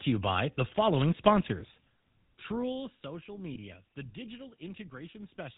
to you by the following sponsors Truel Social Media, the digital integration